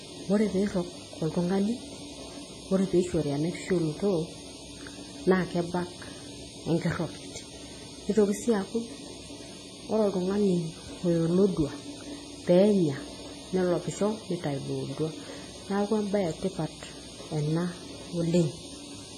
kore piirog oltung'ani naa kishori enaisho o lotorok naa kebak enkiroget. Nitoki siii aaku ore oltung'ani oya olodua peenya nelopisho nitayu ilo odua. Neeku embae e tipat ena oleng'.